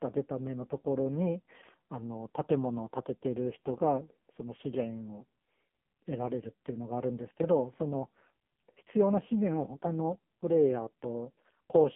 た出た目のところに、あの、建物を建ててる人が、その資源を得られるっていうのがあるんですけど、その、必要な資源を他のプレイヤーと交